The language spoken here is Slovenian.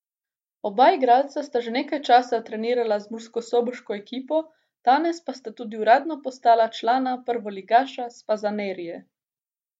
Oba igralca sta že nekaj časa trenirala z murskosoboško ekipo, danes pa sta tudi uradno postala člana prvoligaša s Fazanerije.